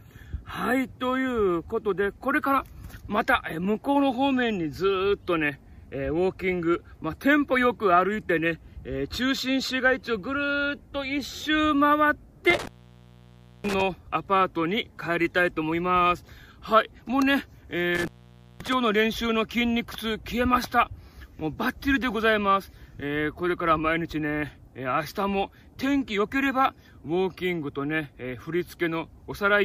はい、ということで、これからまた向こうの方面にずっとね、えウォーキング、まあ、テンポよく歩いてね、え中心市街地をぐるっと一周回って、のアパートに帰りたいと思います。はい、もうね、え曜の練習の筋肉痛消えました。もうバッチリでございます。えー、これから毎日ね、え明日も天気良ければ、ウォーキングとね、え振り付けのおさら